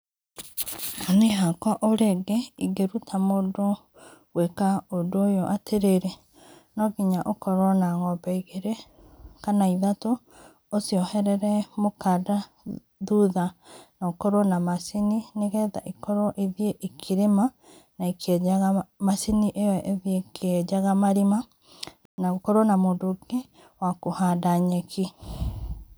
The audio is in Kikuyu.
Niĩ hakwa o rĩngĩ ingĩruta mũndũ gwĩka ũndũ ũyũ atĩrĩrĩ, no nginya ũkorwo na ng'ombe igĩrĩ kana ithatũ, ũcioherere mũkanda thutha na ũkorwo na macini, nĩgetha ĩkorwo ĩthiĩ ĩkĩrĩma na ĩkĩenjaga, macini ĩo ĩthiĩ ĩkĩenjaga marima na gũkorwo na mũndũ ũngĩ wa kũhanda nyeki.